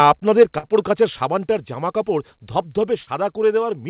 আপনাদের কাপড় কাচার সাবানটার জামাকাপড় ধবধবে সাদা করে দেওয়ার